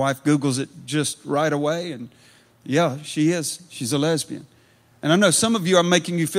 wife Googles it just right away. And yeah, she is. She's a lesbian. And I know some of you are making you feel